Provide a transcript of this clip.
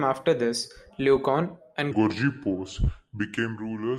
after this, Leukon and Gorgippos became rulers